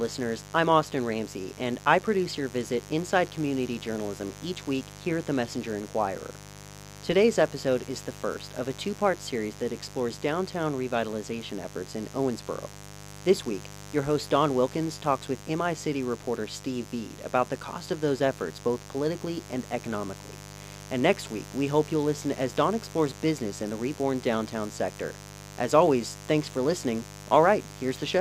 listeners, I'm Austin Ramsey, and I produce your visit inside community journalism each week here at the Messenger Inquirer. Today's episode is the first of a two part series that explores downtown revitalization efforts in Owensboro. This week, your host Don Wilkins talks with MI City reporter Steve Vied about the cost of those efforts, both politically and economically. And next week, we hope you'll listen as Don explores business in the reborn downtown sector. As always, thanks for listening. All right, here's the